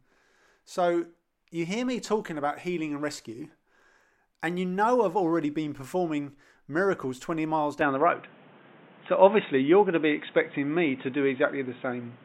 So you hear me talking about healing and rescue, and you know I've already been performing miracles 20 miles down the road. So obviously, you're going to be expecting me to do exactly the same